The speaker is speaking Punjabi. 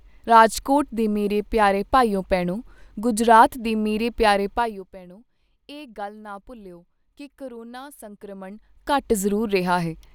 ਰਾਜਕੋਟ ਦੇ ਮੇਰੇ ਪਿਆਰੇ ਭਾਈਓ ਭੈਣੋਂ, ਗੁਜਰਾਤ ਦੇ ਮੇਰੇ ਪਿਆਰੇ ਭਾਈਓ ਭੈਣੋਂ ਇਹ ਗੱਲ ਨਾ ਭੁੱਲੇਓ, ਕਿ ਕੋਰੋਨਾ ਸੰਕ੍ਰਮਣ ਘੱਟ ਜ਼ਰੂਰ ਰਿਹਾ ਹੈ,